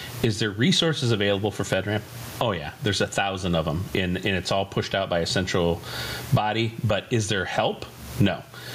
is there resources available for FedRAMP? Oh yeah, there's a thousand of them, and and it's all pushed out by a central body. But is there help? No.